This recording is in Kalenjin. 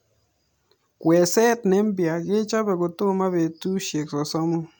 Kweeset ne mpya kechope kotoma petushek sosom.